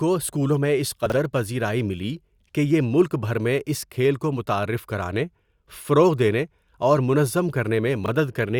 کو اسکولوں میں اس قدر پذیرائی ملی کہ یہ ملک بھر میں اس کھیل کو متعارف کرانے، فروغ دینے اور منظم کرنے میں مدد کرنے